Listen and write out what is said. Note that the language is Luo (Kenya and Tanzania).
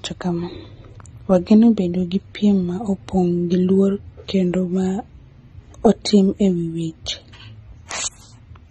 kama: �Wageno bedo gi piem ma opong� gi luor kendo ma otim e wi weche.�